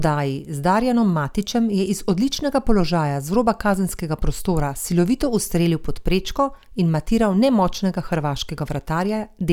podaji z Darijanom Matićem je iz odličnega položaja z roba kazenskega prostora silovito ustrelil pod prečko in matiral nemočnega hrvaškega vratarja